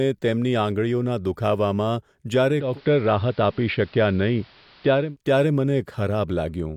તેમની આંગળીઓના દુખાવામાં જ્યારે કોઈ ડૉક્ટર રાહત આપી શક્યા નહીં, ત્યારે મને ખરાબ લાગ્યું.